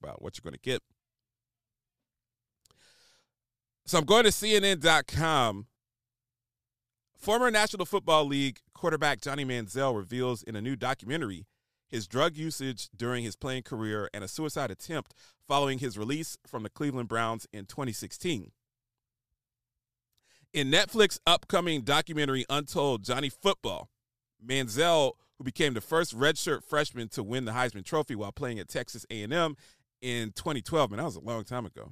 about, what you're going to get. So I'm going to CNN.com. Former National Football League quarterback Johnny Manziel reveals in a new documentary his drug usage during his playing career, and a suicide attempt following his release from the Cleveland Browns in 2016. In Netflix's upcoming documentary Untold Johnny Football, Manziel, who became the first redshirt freshman to win the Heisman Trophy while playing at Texas A&M in 2012, and that was a long time ago.